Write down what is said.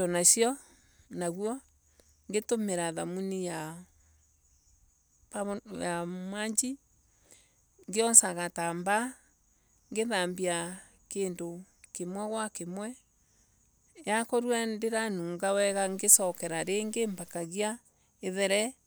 noguo ngitumira thavuni ya manji. Ngiosa gutambaa ngithambia kindu kimwe gwa kimwe. Rakorwa ndiranungo wega ngisokera ringi nginya ithere.